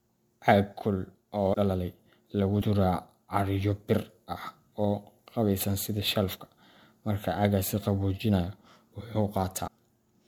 caag kulul oo dhalaalay oo lagu duraa caaryo bir ah oo u qaabeysan sida shelfka. Marka caaggaasi qaboojiyo, wuxuu qaataa